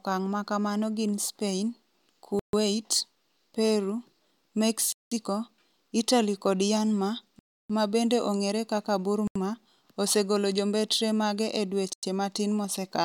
okang ' ma kamano gin Spain, Kuwait, Peru, Mexico, Italy kod Myanmar ma bende ong'ere kaka Burma, osegolo jombetre mage e dweche matin mosekalo.